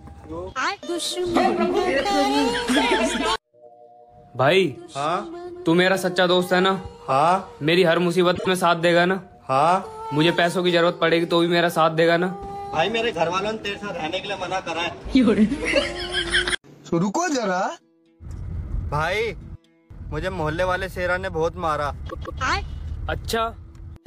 भाई हाँ तू मेरा सच्चा दोस्त है ना हाँ मेरी हर मुसीबत में साथ देगा ना हाँ मुझे पैसों की जरूरत पड़ेगी तो भी मेरा साथ देगा ना भाई मेरे घर वालों ने तेरे साथ रहने के लिए मना करा है तो रुको जरा भाई मुझे मोहल्ले वाले शेरा ने बहुत मारा अच्छा